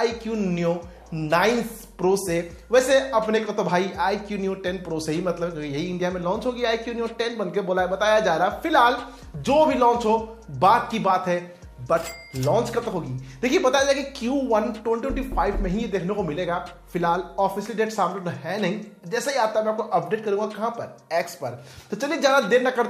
I Q Neo nine pro से वैसे अपने को तो भाई iQOO Neo ten pro से ही मतलब यही इंडिया में लॉन्च होगी आई क्यू न्यू टेन बन के बोला बताया जा रहा फिलहाल जो भी लॉन्च हो बात की बात है बट लॉन्च कब तक होगी देखिए बताया जाए कि क्यू वन में ही ये देखने को मिलेगा फिलहाल ऑफिशियल डेट सामने तो है नहीं जैसे ही आता है मैं आपको अपडेट करूंगा कहां पर एक्स पर तो चलिए ज़्यादा देर ना करते